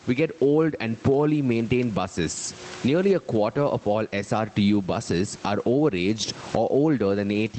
we get old and poorly maintained buses. Nearly a quarter of all SRTU buses are overaged or older than 8